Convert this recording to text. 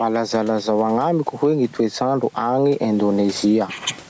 Mba lazalazao agnamiko hoe gny toetsandro agny Indonezia?